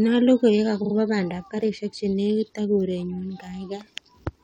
Konan logoiywek agobo bandab karishek chenegit ak korenyun gaigai